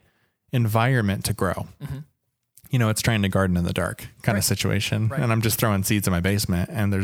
environment to grow. Mm-hmm you know, it's trying to garden in the dark kind right. of situation. Right. And I'm just throwing seeds in my basement and there's